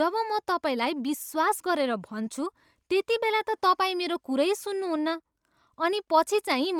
जब म तपाईँलाई विश्वास गरेर भन्छु त्यतिबेला त तपाईँ मेरो कुरै सुन्नुहुन्न अनि पछि चाहिँ